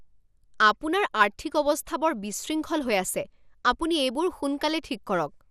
আপোনাৰ আৰ্থিক অৱস্থা বৰ বিশৃংখল হৈ আছে! আপুনি এইবোৰ সোনকালে ঠিক কৰক